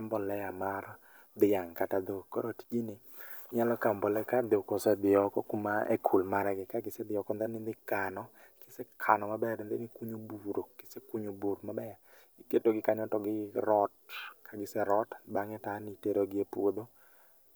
[csmbolea mar dhiang' kata dhok. Koro tijni, inyalo kaw mbolea ka dhok osedhi oko kuma e kul margi. Kagisedhi oko then idhi kano, kisekano maber and then ikunyo buro. Kisekunyo bur maber, iketo gi kanyo to gi rot kagise rot, bang'e ta an itero gi e puodho